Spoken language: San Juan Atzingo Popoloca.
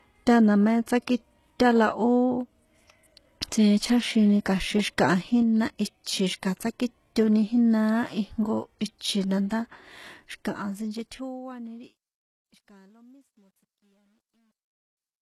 tána mé tsaki ta la ó tsichjaxini kja̱xin xi̱kaha jína ichi̱ xi̱kaha tsákíto jínaá ijnko ichi̱ na ndá xi̱kaha sinchetjóani ri xi̱ka lo mismo tsi̱kiani ijma̱